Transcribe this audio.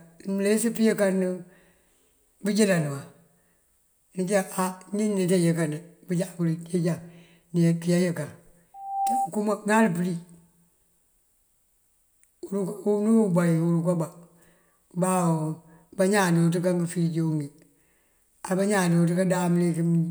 mënles kayëkan bëjëlanu wa? Nujá á njí neţe yëkan de bujákul këjá kíyá kíyëkan. Te kuma ŋal pëlí unú wí ubá pí urukabá. Bañaan jooţ ká ngëfërigo ngí, bañaan jooţ dáan mëlik